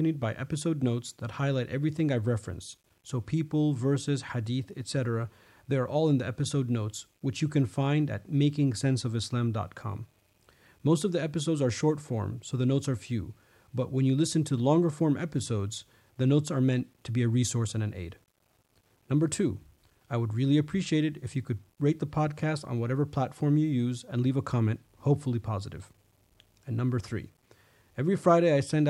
by episode notes that highlight everything I've referenced, so people, verses, hadith, etc. They are all in the episode notes, which you can find at makingsenseofislam.com. Most of the episodes are short form, so the notes are few, but when you listen to longer form episodes, the notes are meant to be a resource and an aid. Number two, I would really appreciate it if you could rate the podcast on whatever platform you use and leave a comment, hopefully positive. And number three, every Friday I send